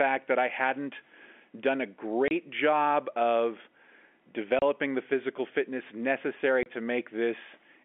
fact that I hadn't done a great job of developing the physical fitness necessary to make this